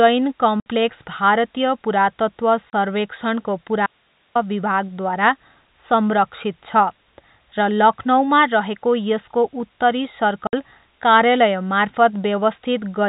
Jain complex भारतीय पुरातत्व सर्वेक्षणको पुरातत्व विभागद्वारा संरक्षित छ र लखनऊमा रहेको यसको उत्तरी सर्कल कार्यालयमार्फत व्यवस्थित